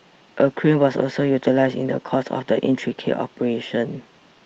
a crane was also utilised in the course of the intricate operation